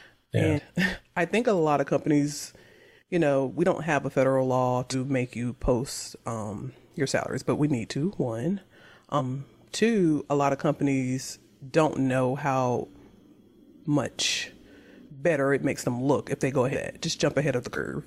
Yeah. I think a lot of companies you know, we don't have a federal law to make you post um, your salaries, but we need to. One, um, two, a lot of companies don't know how much better it makes them look if they go ahead that. Just jump ahead of the curve